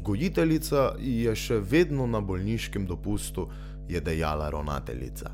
Vzgojiteljica je še vedno na bolniškem dopustu, je dejala ravnateljica.